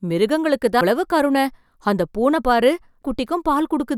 மிருகங்களுக்கு தான் எவ்வளவு கருணை அந்த பூனை பாரு குட்டிக்கும் பால் குடுக்குது!